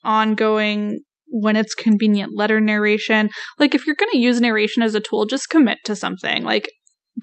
ongoing when it's convenient letter narration. Like if you're going to use narration as a tool, just commit to something. Like